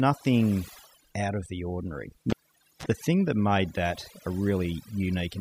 nothing out of the ordinary. the thing that made that a really unique and